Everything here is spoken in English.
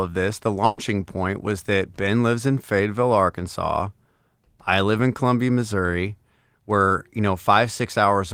of this, the launching point was that Ben lives in Fayetteville, Arkansas. I live in Columbia, Missouri. We're, you know, five, six hours